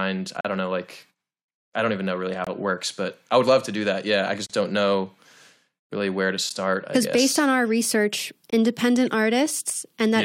find I don't know like I don't even know really how it works, but I would love to do that. Yeah, I just don't know really where to start. Because based on our research, independent artists, and that